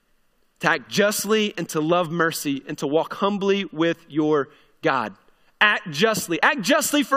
to act justly and to love mercy and to walk humbly with your God. Act justly. Act justly for